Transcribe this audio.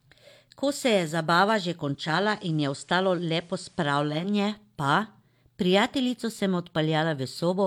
Ko se je zabava že končala in je ostalo le pospravljanje pa: "Prijateljico sem odpeljala v sobo,